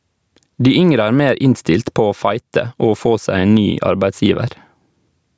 De yngre er mer innstilt på å fighte og få seg en ny arbeidsgiver.